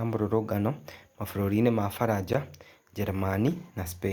mĩ rũrũngano mabũrũri-inĩ ma Faraja, Jeremani na Spain